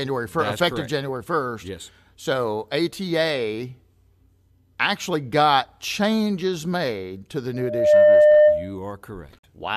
January first, effective correct. January first. Yes. So ATA actually got changes made to the new edition of USPAP. You are correct. Wow,